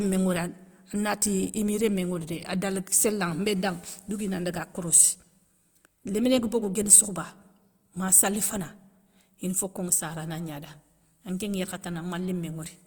lémé nwori anati imi rémé nwori dé a dala séla ŋa, mbéda ŋa dougui i na ndaga korossi. Léminé ga bogou guili sokhoba, ma salifana, ine fokonŋe sarana gna da, an kénŋ yarkhatana amma lémé ŋwori,